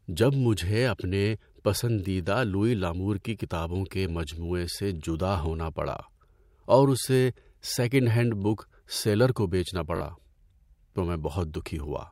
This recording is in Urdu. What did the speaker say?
جب مجھے اپنے پسندیدہ لوئی لمور کی کتابوں کے مجموعے سےجدا ہونا پڑا اور اسے سیکنڈ ہینڈ بک سیلر کو بیچنا پڑا، تو میں بہت دکھی ہوا۔